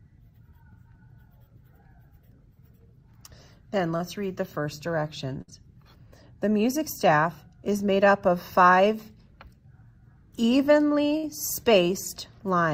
Then let's read the first directions. The music staff is made up of five evenly spaced